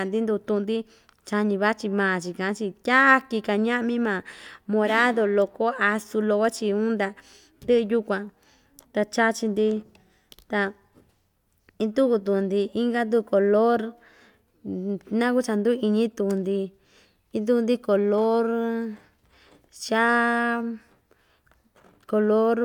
nduku tuꞌu‑ndi chañi vachi maa‑chi kaꞌan‑chi tyaki kaa ñaꞌmi maa morado azu loko‑chi uun ta ndɨꞌɨ yukuan ta chachi‑ndi ta induku tuku‑ndi inka tuku color naku cha nduu iñi tuku‑ndi induku‑ndi color chaa color